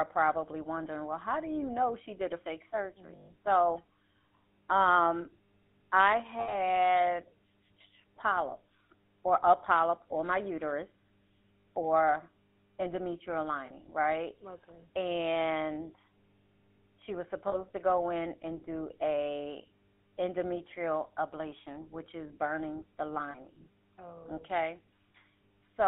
probably wondering, well, how do you know she did a fake surgery? So, um, I had polyps or a polyp on my uterus or endometrial lining, right? Okay. And she was supposed to go in and do a endometrial ablation, which is burning the lining. Oh. Okay.